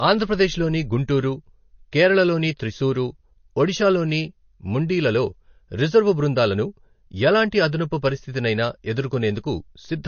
ఆంధ్రప్రదేశ్లోని గుంటూరు, కేరళలోని త్రిసూరు, ఒడిషాలోని ముండిలలో రిజర్వు బృందాలను ఎలాంటి అదనపు పరిస్థితినైనా ఎదుర్కొనేందుకు